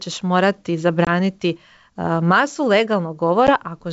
ćeš morati zabraniti masu legalnog govora ako